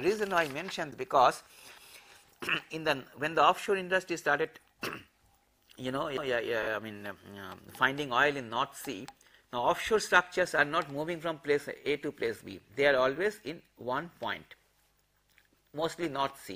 reason I mention because in the when the offshore industry started you know yeah, yeah, I mean um, finding oil in North Sea now offshore structures are not moving from place A to place B they are always in one point mostly North Sea.